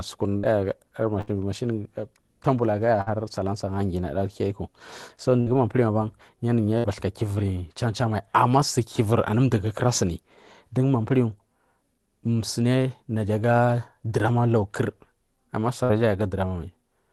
har naya ga miliya tambul du mashin jangu aginada arihiayu ku ɗun mafilwu aɓan yu abathuka kwunya chan chan mai ama sur kwur anu duku akira suni suni naja aga durama lau kur bsaraja aga ɗurama mai